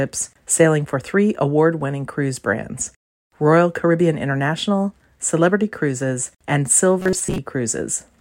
ships sailing for three award winning cruise brands Royal Caribbean International, Celebrity Cruises, and Silversea Cruises.